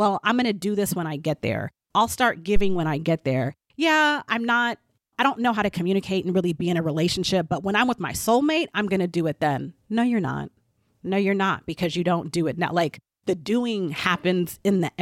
well, I'm going to do this when I get there. I'll start giving when I get there. Yeah, I'm not I don't know how to communicate and really be in a relationship, but when I'm with my soulmate, I'm going to do it then. No, you're not. No, you're not because you don't do it now. Like the doing happens in the